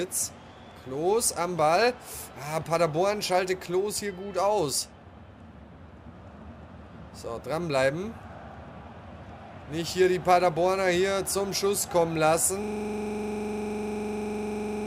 Klos am Ball. Ah, Paderborn schaltet Klos hier gut aus. So, dranbleiben. Nicht hier die Paderborner hier zum Schuss kommen lassen.